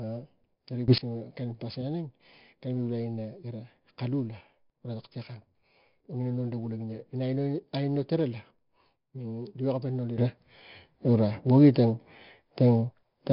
Rik pisingi kain pasin auneng e wei ina kalu la pona taktek ang e wogi ina non aino ira rik veko po noli ra o gura wogi tang tang